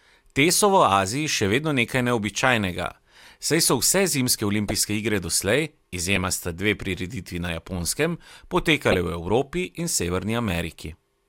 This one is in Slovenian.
Te so v Aziji še vedno nekaj neobičajnega, saj so vse zimske olimpijske igre doslej, izjema sta dve prireditvi na Japonskem, potekale v Evropi in Severni Ameriki.